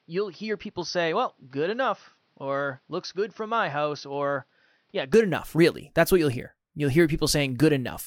You'll hear people say, well, good enough, or looks good from my house, or yeah, good enough, really. That's what you'll hear. You'll hear people saying good enough.